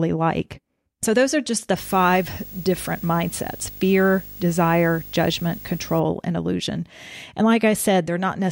like. So those are just the five different mindsets: fear, desire, judgment, control, and illusion. And like I said, they're not